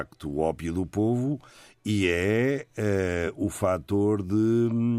facto o ópio do povo e é, eh, o fator de hum,